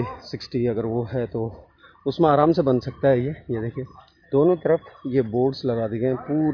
sixty अगर वो है तो उसमें आराम से बन सकता है ये ये देखिए दोनों तरफ ये बोर्ड्स लगा दिए हैं पूरे